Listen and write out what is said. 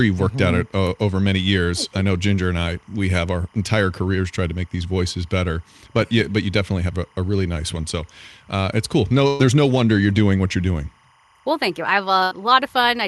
you've worked mm-hmm. at it uh, over many years. I know Ginger and I, we have our entire careers tried to make these voices better, but yeah, but you definitely have a, a really nice one. So uh, it's cool. No, there's no wonder you're doing what you're doing. Well, thank you. I have a lot of fun. I